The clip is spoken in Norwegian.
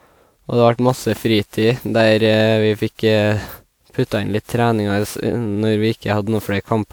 Og det vart masse fritid der vi fikk putta inn litt trening aes når vi ikke hadde noen flere kamper